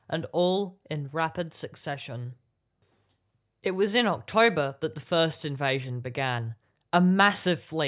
and all in rapid succession. It was in October that the first invasion began. A massive fleet,